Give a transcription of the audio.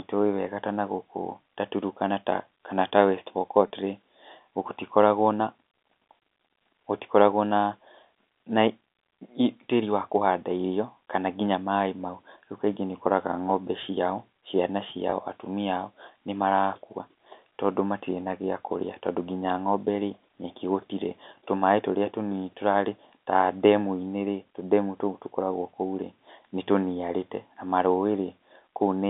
nĩtũĩ wega ta na gũkũ ta Turkana kana ta West Pokot gũtikoragwo na tĩĩri wa kũhanda irio kana nginya maaĩ. Rĩu kaingĩ nĩ ũkoraga ng'ombe ciao, ciana ciao, atumia ao nĩ marakua tondũ matirĩ na gĩa kũrĩa, tondũ nginya ng'ombe rĩ nĩ ĩkĩhũtire. Tũmaaĩ tũrĩa tũnini tũrarĩ ta ndemu-inĩ ri tũ ndemu tũu tũkoragwo kũu rĩ nĩ tũniarĩte. Marũũĩ rĩ kũu